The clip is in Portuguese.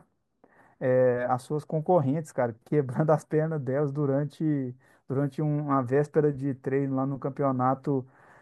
é, as suas concorrentes, cara, quebrando as pernas delas durante, durante um- uma véspera de treino lá no campeonato